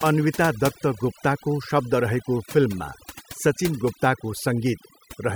अन्विता दत्त गुप्ताको शब्द रहेको फिल्ममा सचिन गुप्ताको सङ्गीत